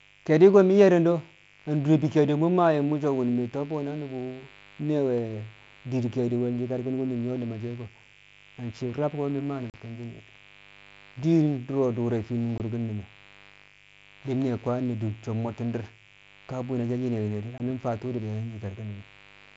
Kẹe̱du̱ mi̱ ye̱rni̱n ḏo a dure bi̱ ke̱ẹdu̱ mu̱ maa ƴu̱ do̱ mu̱ so̱ to̱m we̱ na nu̱bu̱ ne̱we̱ dir ke̱e̱di̱ we̱l yi̱karki̱n wu̱ mi̱ nyu̱wo̱ li̱ma she̱ ko̱ adure shi̱i̱r rab ko̱ mi̱ maanu̱n ke̱nshi̱ne̱, din du̱ro̱ dur re̱ fii nu̱ngku̱rḵi̱n ne̱ me̱ di̱ nne̱ kwaan ne̱ dum so̱ mo̱tti̱n dir ka bu̱ne̱ nyine nyine di̱ na mi̱ faa tu̱u̱ di̱ yang yi̱karke̱l me̱,